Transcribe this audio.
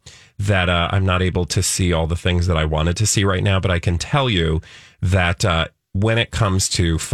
that uh, I'm not able to see all the things that I wanted to see right now, but I can tell you that uh, when it comes to